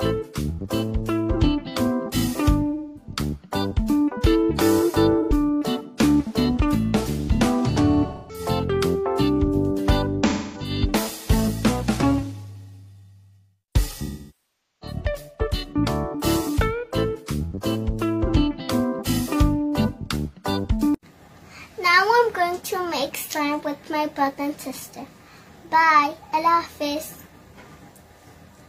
Now I'm going to make slime with my brother and sister. Bye. Allah Hafiz.